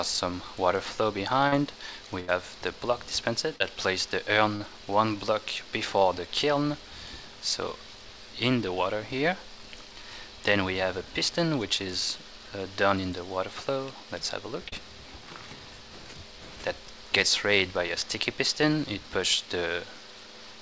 some water flow behind we have the block dispenser that places the urn one block before the kiln so in the water here then we have a piston which is uh, done in the water flow let's have a look that gets raised by a sticky piston it pushes the